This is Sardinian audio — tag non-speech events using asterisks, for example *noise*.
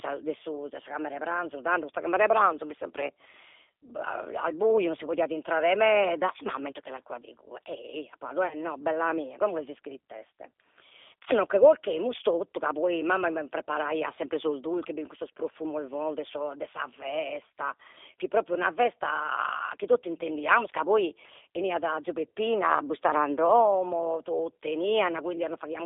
sa de su de sa camera 'e pranzo, tando custa camera 'e pranzo fit sempre *hesitation* al buio, non si podiat intrare meda, e *unintelligible* mamma che l'at cuadu igue, ei ei apo nadu, e no bella mia, como cherzo ischire it'est, e nocche corchemus totu ca mamma *hesitation* preparaiat sempre sos durches, bi fin custos profumos bonos de sos, de sa festa, fit propriu una festa *hesitation* chi totu intendiamus, ca poi eniat zia Peppina a bustare a, *hesitation* totu 'enian, quindi nos faghiamus